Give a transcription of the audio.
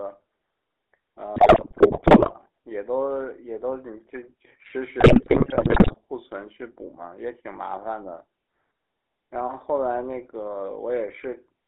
呃补货，也都也都你这实时盯着那个库存去补嘛，也挺麻烦的。然后后来那个我也是